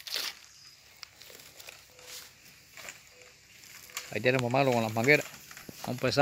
Ahí tenemos malo con las mangueras. Vamos a empezar